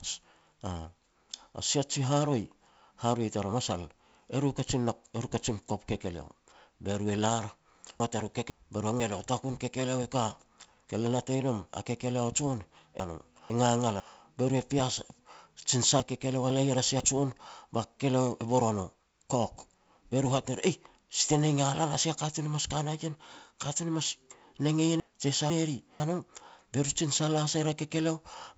A sia ji haroi, haroi tar masal eru kajin na e ru kajin na kop kekeleo be ru e lar be ru e ngots er u kekeleo u takun kekeleo e ka. Ke lo natei nom, a kekeleo a jon e ngangal a no, be ru e pias, jin salei er a sia kekeleo a jon, ba kekeleo e bor o no, kok, be ru hat ner, aih, si te nega lan, a sia katun e mas ka na ien. Katun e mas nenga e ne ri, je sa no. Be ru jin sala sai er a kekeleo